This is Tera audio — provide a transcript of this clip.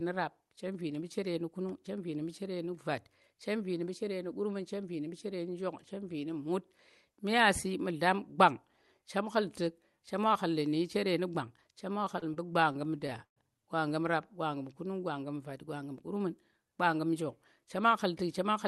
nu̱ rap, chem vi nu̱ kunung. chem vi nu vat, chem vi nu kurmun, chem vi nu chere nu njong. chem vi nu chere mɓu̱ chere nu̱ mut, myaasi, mu̱dlam, gwang, chem ghul tu̱k chem wa ghul mɓu̱ chere nu̱ gwang, gwanggum da, gwanggu̱m rap, gwanggu̱m kunung, gwanggu̱m vat, gwanggu̱m kurmun, gwanggu̱m njong, chema ghu̱l